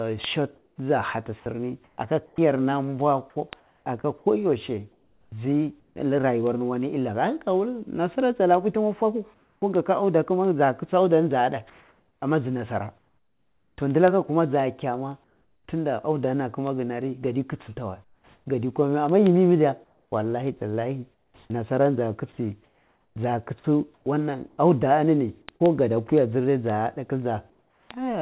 shot ti ja hatti sir ni aka kiyar ni anbua ko aka ko yaushe jiyi rayuwar ni wani illah, hyan ka undla nasara ja lika buyi ti nya akwa gwaku koh k aka auda ja kichi auda ni ah de amma ji nasara toh ndilaka kuma ja kyama tun fa auda ni kima gin a rig a di kichinta we ka di kumai weh amma yimi yimi diya wallahi tallahi nasara ni ja kichie ja kichi wannan auda ni ko kada puyi ajida ja nde gil ja hiya